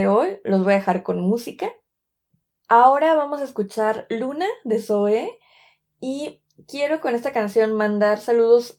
hoy, los voy a dejar con música. Ahora vamos a escuchar Luna de Zoe y Quiero con esta canción mandar saludos